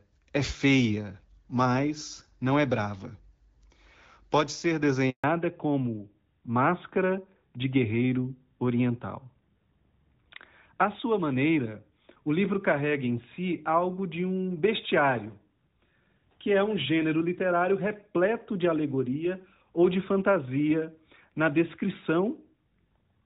é feia, mas não é brava. Pode ser desenhada como máscara de guerreiro oriental. À sua maneira, o livro carrega em si algo de um bestiário, que é um gênero literário repleto de alegoria ou de fantasia na descrição